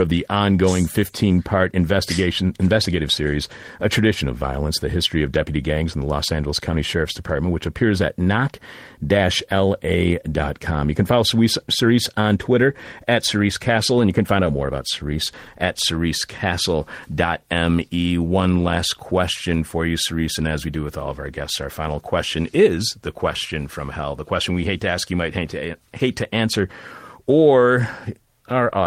of the ongoing 15 part investigation investigative series, A Tradition of Violence The History of Deputy Gangs in the Los Angeles County Sheriff's Department, which appears at knock la.com. You can follow Cerise on Twitter at Cerise Castle, and you can find out more about Cerise at cerisecastle.me. One last question for you, Cerise, and as we do with all of our guests, our final question is the question from hell, the question we hate to ask, you might hate to, hate to answer or our